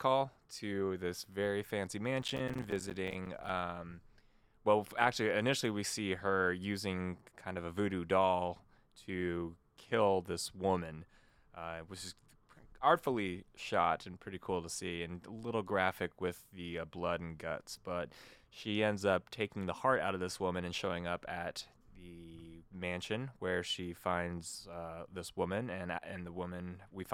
call to this very fancy mansion, visiting. Um, well, actually, initially we see her using kind of a voodoo doll to kill this woman, uh, which is artfully shot and pretty cool to see, and a little graphic with the uh, blood and guts. But she ends up taking the heart out of this woman and showing up at the mansion where she finds uh, this woman, and and the woman we